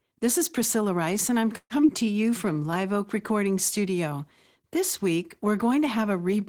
this is Priscilla Rice, and I'm coming to you from Live Oak Recording Studio. This week, we're going to have a